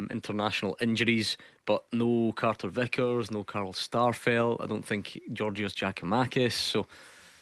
international injuries, but no Carter Vickers, no Carl Starfelt. I don't think Georgios Giakoumakis. So,